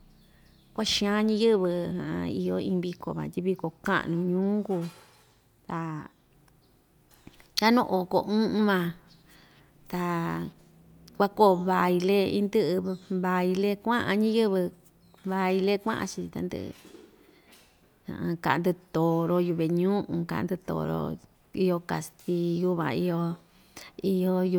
kuaxaan ñiyɨvɨ iyo iin viko van tyi viko kaꞌnu ñuu kuu ta ndya nuu oko uꞌun maa, ta kuakoo baile indɨꞌɨ baile kuꞌan ñiyɨvɨ baile kuaꞌa‑chi tandɨꞌɨ kaꞌa‑ndi toro yuu veꞌe ñuꞌu kaꞌa‑ndi toro iyo castillu van iyo iyo yuu